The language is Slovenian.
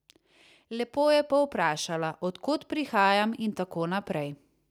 Lepo je povprašala, od kod prihajam in tako naprej.